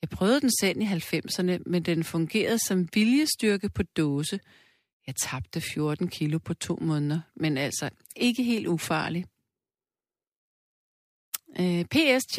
Jeg prøvede den selv i 90'erne, men den fungerede som viljestyrke på dåse. Jeg tabte 14 kilo på to måneder, men altså ikke helt ufarlig. Øh, PS, tjek